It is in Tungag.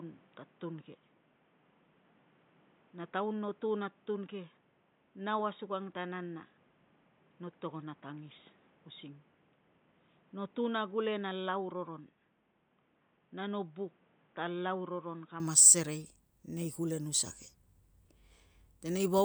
ta tun ke na taun no tun a tun ke nau asukang ta nana no togon a tangis using no tun agule na lau roron na no buk ta lau roron ka mas serei nei kulenusa ke. Tenei